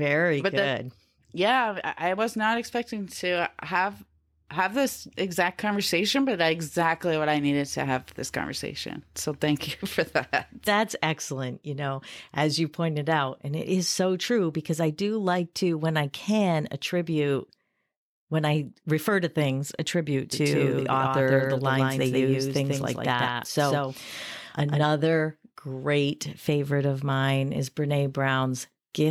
Very but good yeah, I was not expecting to have have this exact conversation, but exactly what I needed to have this conversation. So thank you for that. That's excellent, you know, as you pointed out. And it is so true because I do like to, when I can, attribute, when I refer to things, attribute to the author, the lines they use, things like that. So another great favorite of mine is Brene Brown's